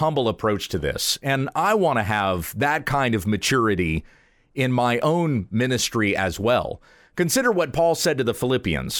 humble approach to this, and I want to have that kind of maturity in my own ministry as well. Consider what Paul said to the Philippians.